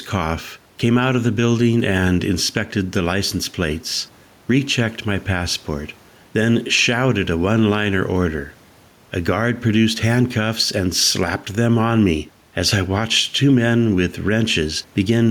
cough, came out of the building and inspected the license plates, rechecked my passport, then shouted a one liner order. A guard produced handcuffs and slapped them on me as I watched two men with wrenches begin